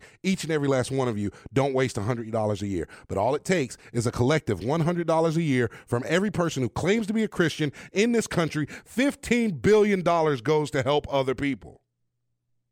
each and every last one of you, don't waste $100 a year. But all it takes is a collective $100 a year from every person who claims to be a Christian in this country. $15 billion goes to help other people.